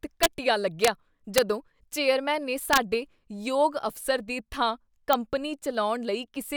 ਘਟੀਆ ਲੱਗਿਆ ਜਦੋਂ ਚੇਅਰਮੈਨ ਨੇ ਸਾਡੇ ਯੋਗ ਅਫ਼ਸਰ ਦੀ ਥਾਂ ਕੰਪਨੀ ਚੱਲਾਉਣ ਲਈ ਕਿਸੇ